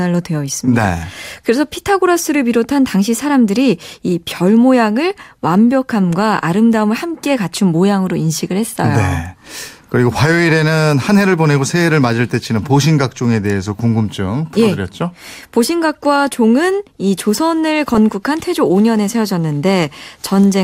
분할로 되어 있습니다. 네. 그래서 피타고라스를 비롯한 당시 사람들이 이 별 모양을 완벽함과 아름다움을 함께 갖춘 모양으로 인식을 했어요. 네. 그리고 화요일에는 한 해를 보내고 새해를 맞을 때 치는 보신각종에 대해서 궁금증 예. 풀어드렸죠. 예. 보신각과 종은 이 조선을 건국한 태조 5년에 세워졌는데 전쟁과